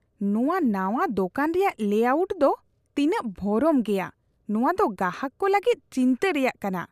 ᱱᱚᱶᱟ ᱱᱟᱶᱟ ᱫᱳᱠᱟᱱ ᱨᱮᱭᱟᱜ ᱞᱮ-ᱟᱣᱩᱴ ᱫᱚ ᱛᱤᱱᱟᱹᱜ ᱵᱷᱚᱨᱚᱢ ᱜᱮᱭᱟ ᱾ ᱱᱚᱶᱟ ᱫᱚ ᱜᱟᱦᱟᱠ ᱠᱚ ᱞᱟᱹᱜᱤᱫ ᱪᱤᱱᱛᱟᱹ ᱨᱮᱭᱟᱜ ᱠᱟᱱᱟ ᱾